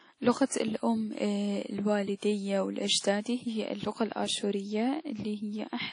لغة الم لوالدي و لأجدادي هي اللغة الأشورية الي هي احد